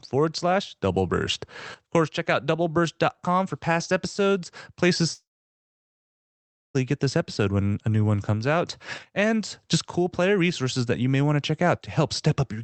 forward slash doubleburst. Of course, check out doubleburst.com for past episodes, places get this episode when a new one comes out, and just cool player resources that you may want to check out to help step up your